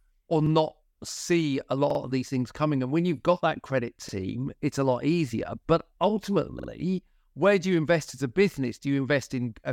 or not see a lot of these things coming. And when you've got that credit team, it's a lot easier. But ultimately, where do you invest as a business? Do you invest in a